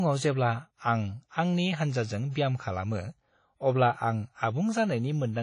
फुंआव जेब्ला आं आंनि हान्जाजों ब्याम खालामो, अब्ला आं आबुं जानायनि